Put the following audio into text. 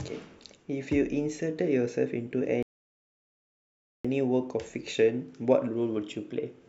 K if you inserted yourself into any work of fiction what role would you play